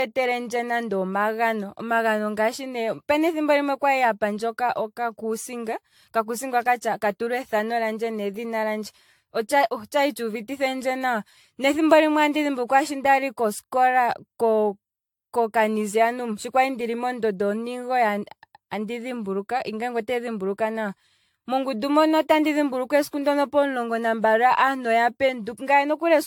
etelendje nande omagano, ngaashi, opena ethimbo limwe kwali ya pandje oka kuusinga, oka kuusinga ka tulwa ethno lyandje nedhina lyandje, otshali tshuuviti thendje nawa. Nethimbo limwe andi dhimbulukwa shi ndali kosiko ko- ko canisianum shi kwali ndili mondondo ontimugoyi ngele otati dhimbulukwa nwa, mongundu mono otandi dhimbulukwa esiku ndono aantu pomulongo nambali oya penduka, ngaye esiku